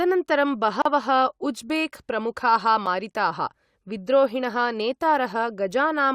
तदनन्तरं बहवः उज़्बेक् प्रमुखाः मारिताः, विद्रोहिणः नेतारः गजानां